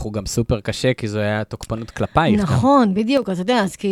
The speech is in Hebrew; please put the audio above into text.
הוא גם סופר קשה, כי זו הייתה תוקפנות כלפייך. נכון, בדיוק, אז אתה יודע, אז